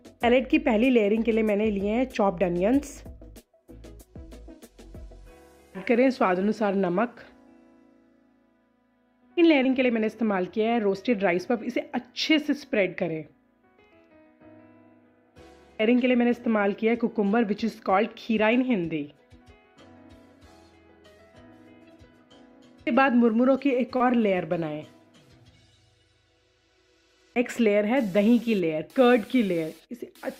salad की पहली layering के लिए मैंने लिए हैं चॉप्ड अनियंस करें स्वाद अनुसार नमक इन लेयरिंग के लिए मैंने इस्तेमाल किया है रोस्टेड राइस पफ इसे अच्छे से स्प्रेड करें लेयरिंग के लिए मैंने इस्तेमाल किया है कुकुम्बर विच इज़ कॉल्ड खीरा इन हिंदी इसके बाद मुरमुरों की एक और लेयर बनाएं नेक्स्ट लेयर है दही की लेयर कर्ड की लेयर इसे